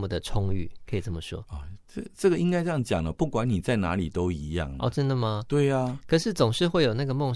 么的充裕，可以这么说。啊，这这个应该这样讲了，不管你在哪里都一样。哦，真的吗？对呀。可是总是会有那个梦